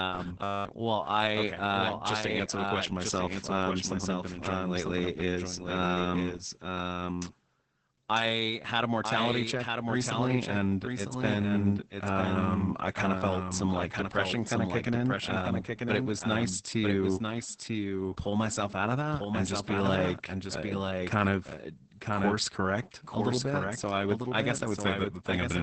Um, Well, I uh, just to answer the question myself, um, something I've been enjoying lately is um, I had a mortality check recently, and it's been um, I kind of felt some like depression kind of kicking in, um, but it was nice to pull myself out of that and just be like uh, kind of course correct a little bit. So I would I guess I would say that the thing I've been